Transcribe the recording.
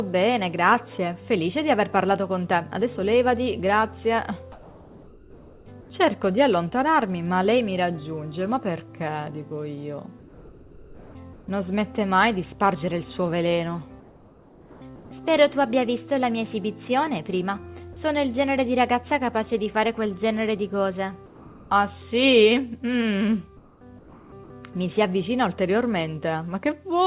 bene, grazie, felice di aver parlato con te. Adesso levati, grazie. Cerco di allontanarmi, ma lei mi raggiunge. Ma perché? dico io. Non smette mai di spargere il suo veleno. Spero tu abbia visto la mia esibizione prima. Sono il genere di ragazza capace di fare quel genere di cose. Ah sì? Mm. Mi si avvicina ulteriormente. Ma che